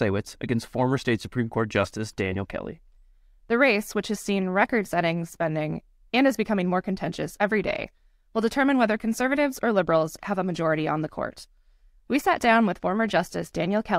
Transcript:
Protasewicz against former state Supreme Court Justice Daniel Kelly. The race, which has seen record setting spending and is becoming more contentious every day, will determine whether conservatives or liberals have a majority on the court. We sat down with former Justice Daniel